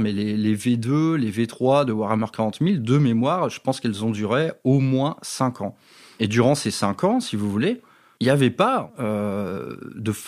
mais les, V2, les V3 de Warhammer 40 000, de mémoire, je pense qu'elles ont duré au moins 5 ans. Et durant ces 5 ans, si vous voulez, il n'y avait pas euh, de